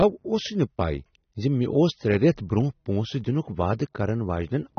گو اوسُے نہ پے ز مےٚ اوس ترٛے ریتھ برٛۄنٛہہ پونٛسہٕ دنک وعدٕ کرن واجنین